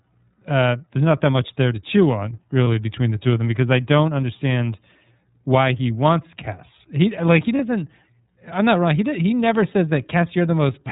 Uh, there's not that much there to chew on really between the two of them because I don't understand why he wants Kes. He like he doesn't I'm not wrong. He did, he never says that Cass, you're the most